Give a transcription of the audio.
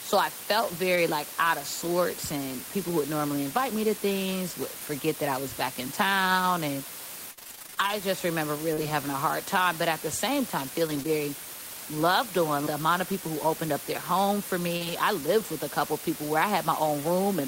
so I felt very like out of sorts and people who would normally invite me to things would forget that I was back in town. And I just remember really having a hard time, but at the same time feeling very loved on the amount of people who opened up their home for me. I lived with a couple people where I had my own room and